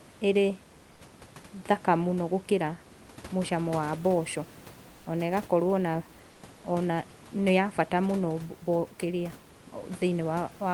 ĩrĩ thaka mũno gũkĩra mũcamo wa mboco, ona ĩgakorwo ona ona nĩ ya bata mũno thĩiniĩ